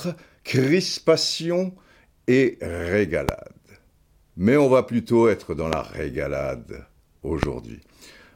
Crispation et régalade. Mais on va plutôt être dans la régalade aujourd'hui.